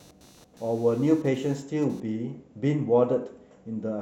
or were new patients still being be warded in the